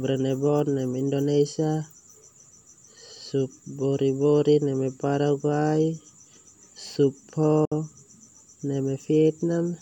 brenebon neme Indonesia, sup bori-bori neme Paraguay, su Pho neme Vietnam,